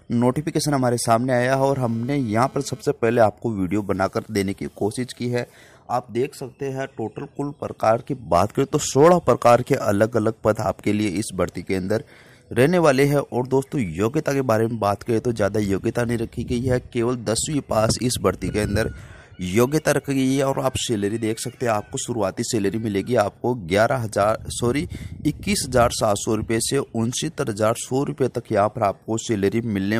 notification हमारे सामने आया है और हमने यहाँ पर सबसे पहले आपको वीडियो बनाकर देने की कोशिश की है आप देख सकते हैं टोटल कुल प्रकार की बात करें तो सोलह प्रकार के अलग अलग पद आपके लिए इस भर्ती के अंदर रहने वाले हैं और दोस्तों योग्यता के बारे में बात करें तो ज़्यादा योग्यता नहीं रखी गई है केवल दसवीं पास इस भर्ती के अंदर योग्यता रखी गई है और आप सैलरी देख सकते हैं आपको शुरुआती सैलरी मिलेगी आपको ग्यारह हज़ार सॉरी इक्कीस हज़ार सात सौ रुपये से उनसत्तर हज़ार सौ रुपये तक यहाँ पर आपको सैलरी मिलने